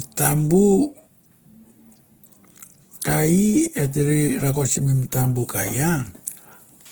matambu ka i et rei rakot simi ngatambu ka i.